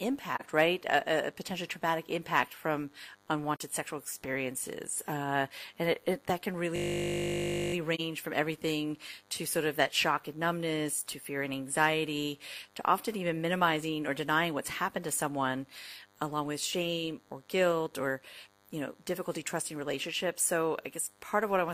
impact, right? A, a, potentially traumatic impact from unwanted sexual experiences. Uh, and it, it, that can really range from everything to sort of that shock and numbness to fear and anxiety to often even minimizing or denying what's happened to someone along with shame or guilt or, you know, difficulty trusting relationships. So I guess part of what I want